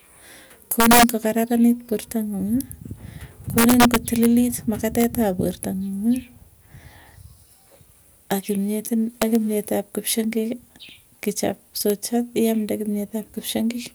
konin ko kararanit porta nguung'i. Konin kotililit makatet ap porta nguung, ak kimwet ap kipsyongiki kichap sochat iamde kimyet ap kipsyongik.